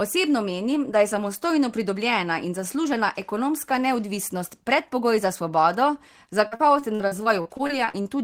Osebno menim, da je samostojno pridobljena in zaslužena ekonomska neodvisnost predpogoj za svobodo, za kakovosten razvoj okolja in tudi